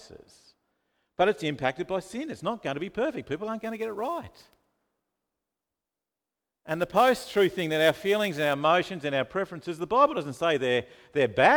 places. But it's impacted by sin. It's not going to be perfect. People aren't going to get it right. And the post truth thing that our feelings and our emotions and our preferences, the Bible doesn't say they're, they're bad